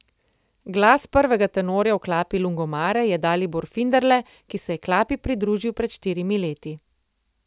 Glas prvega tenorja v klapi Lungomare je Dalibor Finderle, ki se je klapi pridružil pred štirimi leti.